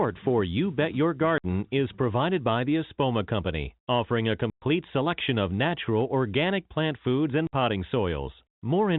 for You Bet Your Garden is provided by the Espoma Company, offering a complete selection of natural organic plant foods and potting soils. More